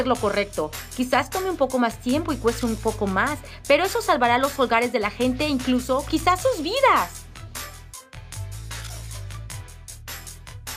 lo correcto. Quizás tome un poco más tiempo y cueste un poco más, pero eso salvará los hogares de la gente e incluso quizás sus vidas.